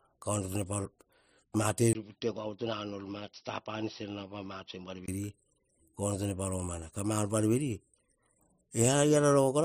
ka onoto po te kua vori ta panis er nau pa ma tsue buar veri ka onoto pa romana. Ka mar buar veri eyiara rova kora